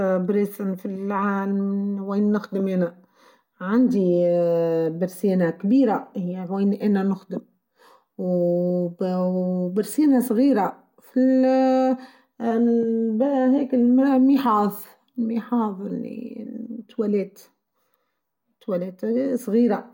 براسين في العاااا وين نخدم هنا عندي ربسانه كبيره وين أنا نخدم و برسينه صغيره في اااا الهيكه الميحاظ الميحاظ التواليت التواليت صغيره